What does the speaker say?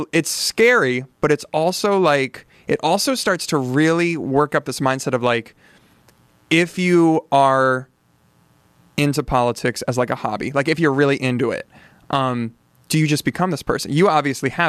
it's scary, but it's also like it also starts to really work up this mindset of like if you are into politics as like a hobby? Like if you're really into it, um, do you just become this person? You obviously